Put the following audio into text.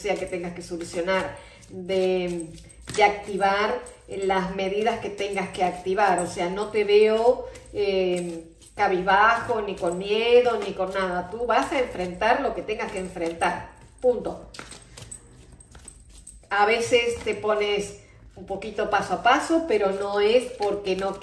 sea que tengas que solucionar, de, activar las medidas que tengas que activar. O sea, no te veo em, cabibajo, ni con miedo, ni con nada. Tú vas a enfrentar lo que tengas que enfrentar. Punto a veces te pones un poquito paso a paso, pero no es porque no